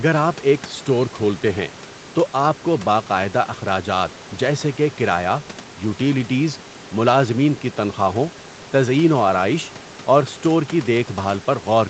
اگر آپ ایک اسٹور کھولتے ہیں، تو آپ کو باقاعدہ اخراجات جیسے کہ کرایہ، یوٹیلیٹیز، ملازمین کی تنخواہوں، تزئین و آرائش، اور اسٹور کی دیکھ بھال پر غور